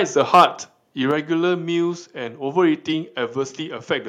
the heart irregular meals and overeating adversely affect the